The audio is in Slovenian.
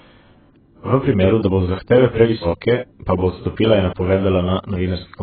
V primeru, da bodo zahteve previsoke, pa bo odstopila, je napovedala na novinarski